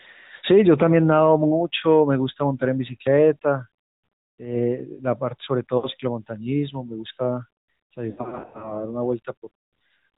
sí, yo también nado mucho, me gusta montar en bicicleta, eh, la parte sobre todo ciclomontañismo, me gusta salir a, a dar una vuelta por,